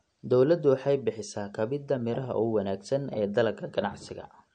Dawladdu waxay bixisa kabida miraha ugu wanaagsan ee dalagga ganacsiga.